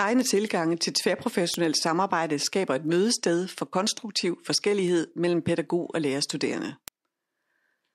Lejende tilgange til tværprofessionelt samarbejde skaber et mødested for konstruktiv forskellighed mellem pædagog og lærerstuderende.